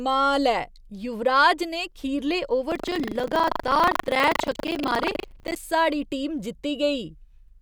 कमाल ऐ! युवराज ने खीरले ओवर च लगातार त्रै छक्के मारे ते साढ़ी टीम जित्ती गेई।